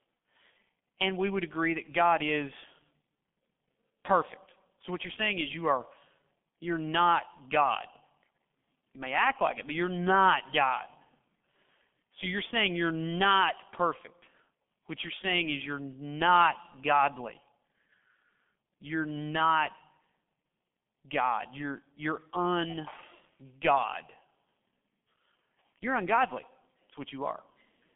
And we would agree that God is perfect. So what you're saying is you are you're not God. You may act like it, but you're not God. So you're saying you're not perfect. What you're saying is you're not godly. You're not God. You're, you're un-God. You're ungodly. That's what you are.